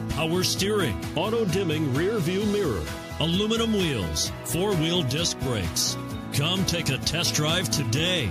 power steering, auto-dimming rear view mirror, aluminum wheels, four-wheel disc brakes. Come take a test drive today.